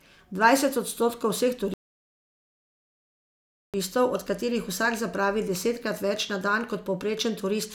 Dvajset odstotkov vseh turistov, od katerih vsak zapravi desetkrat več na dan kot povprečen turist